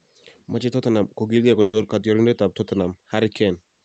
Machei Tottenham kogilgei konyor kotiorindetab Tottenham, Harry Kane